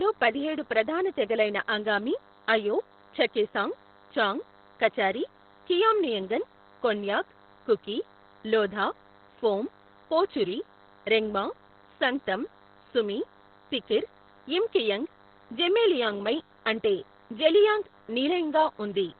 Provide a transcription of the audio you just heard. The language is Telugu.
పదిహేడు ప్రధాన తెగలైన అంగామి, అయో, చఖేసాంగ్, చాంగ్, కచారి, ఖియామ్నియంగన్, కొన్యాక్, కుకి, లోథా, ఫోమ్, పోచురి, రెంగ్మా, సంగ్తమ్, సుమి, తిఖిర్, యిమ్ఖియంగ్, జెమే లియాంగ్మై అంటే జెలియాంగ్ నిలయంగా ఉంది.